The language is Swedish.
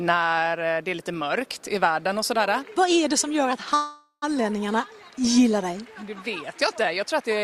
när eh, det är lite mörkt i världen och sådär. Vad är det som gör att hallänningarna gillar dig? Det vet jag inte. Jag tror att,